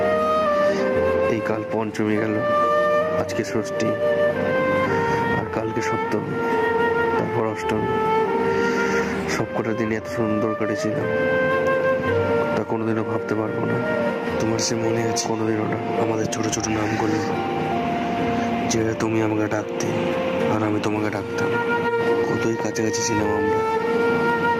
এই কাল পঞ্চমী গেল আজকে ষষ্ঠী আর কালকে সপ্তমী তারপর অষ্টমী সবকটা দিন এত সুন্দর কাটেছিলাম তা কোনোদিনও ভাবতে পারবো না তোমার সে মনে আছে কোনোদিনও না আমাদের ছোট ছোট নামগুলো যে তুমি আমাকে ডাকতে আর আমি তোমাকে ডাকতাম কতই কাছাকাছি ছিলাম আমরা